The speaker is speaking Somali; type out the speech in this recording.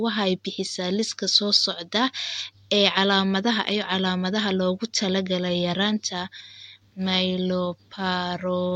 waxay bixisaa liiska soo socda ee calaamadaha iyo calaamadaha loogu talagalay yaraanta Myeloperoxidase.